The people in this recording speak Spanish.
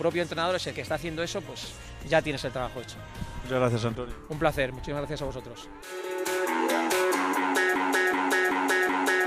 propio entrenador es el que está haciendo eso, pues ya tienes el trabajo hecho. Muchas gracias, Antonio. Un placer, muchísimas gracias a vosotros.